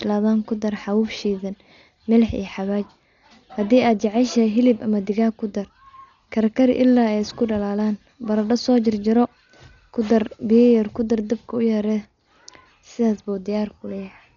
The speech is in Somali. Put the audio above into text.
kudar xaaw shidaan, milix iyo xawaaji, xadii aad jecedhaxay xilib ama digaag kudaar, karkarii ila ay iskudalalan, barado so jar jaro, kudaar biya yar kidaar, dabka uyaree, sidasbo diyar kulayax.